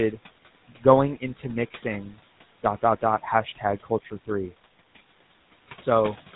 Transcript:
going into mixing dot dot dot hashtag culture three. So